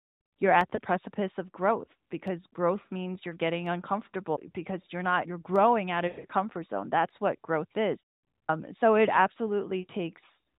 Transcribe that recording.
you're at the precipice of growth because growth means you're getting uncomfortable because you're not you're growing out of your comfort zone. That's what growth is. Um, so it absolutely takes